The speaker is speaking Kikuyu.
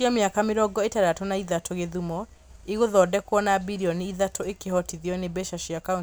cia mĩaka mĩrongo ĩtandatũ na ithatũ Gĩthumo igũthondekwo na mbirioni ithatũ ikĩhotithio nĩ mbeca cia kaũnti